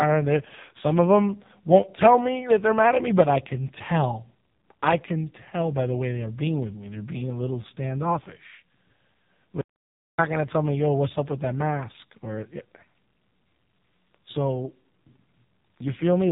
And some of them won't tell me that they're mad at me, but I can tell. I can tell by the way they are being with me. They're being a little standoffish, which not going to tell me, yo, what's up with that mask? Or, yeah. so you feel me?